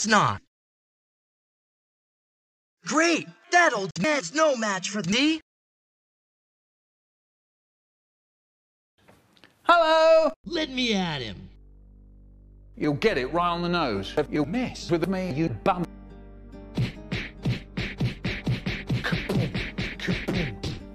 not. Great. That old man's no match for me. Hello! Let me at him! You'll get it right on the nose. If you mess with me, you bum.